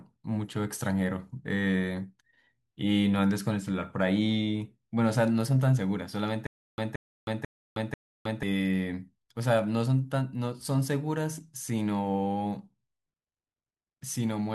mucho extranjero eh, y no andes con el celular por ahí. Bueno, o sea, no son tan seguras, solamente eh, o sea, no son tan, no son seguras, sino si no